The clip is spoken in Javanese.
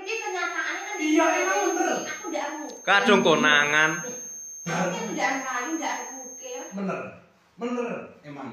kenyataannya kan iya, iya emang bener. Aku ndak Kadung konangan. Mungkin ndak kayu ndak kukir. Bener. Bener emang.